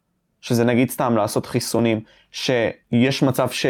שזה נגיד סתם לעשות חיסונים, שיש מצב